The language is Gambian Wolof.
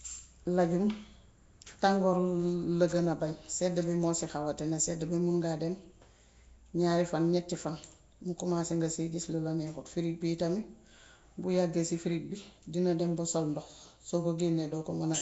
Lajum tàngoor la gën a ban. sedd bi moo si xaw a tane. sedd bi mun ngaa dem ñaari fan ñetti fan mu kumaase nga ciy gis lu la neexut. Fruit bi tamit, bu yàggee si firig bi dina dem ba sol ndox. Soo ko génnee doo ko man a